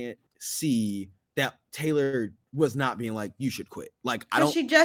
see that Taylor was not being like, you should quit. Like I don't she just